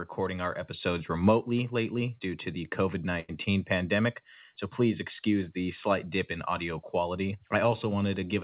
recording our episodes remotely lately due to the COVID 19 pandemic, so please excuse the slight dip in audio quality. I also wanted to give